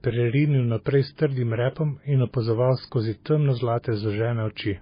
prerinil naprej s trdim repom in opazoval skozi temno zlate zožene oči.